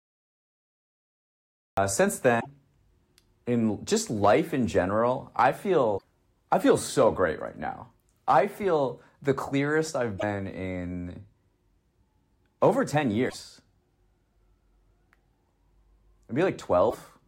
uh, since then, in just life in general, I feel I feel so great right now. I feel the clearest I've been in over 10 years. It'd be like 12,